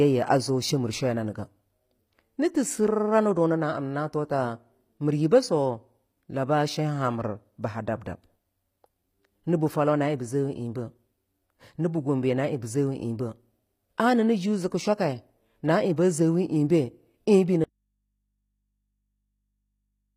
zu shemir shwayaniga ni thi sirrah nii duni naam na na thuta mirybbe swo laba shenhamir baha dab-dab nii buh falau na eing bii ze wung eing beh, nii bu gombe na eing bii zewuin eingbe ana ni zu ziki shwake na eing ba zewun eingbe eingbe nani